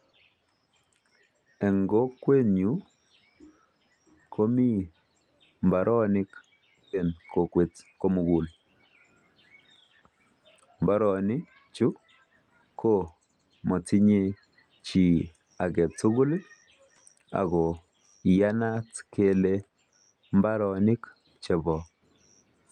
En kokwenyu komi mbaronik kokwet komugul. Mbaronichu ko matinyei chi age tugul ako iyanat kele mbaronik chebo